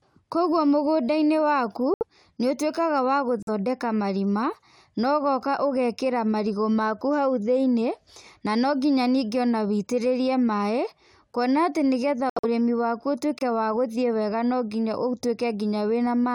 kũogũo mũgũndainĩ wakũ, nĩũtwĩkaga wagũthondeka marima na ũgoka ũgekĩra marĩgũ makũ haũ thĩinĩ na nongĩna nĩngĩ on wĩitĩrĩrie maĩ kũona atĩ nĩgetha ũrĩmi wakũ ũtwĩke wagũthiĩ wega no nginya ũtwĩke wĩna na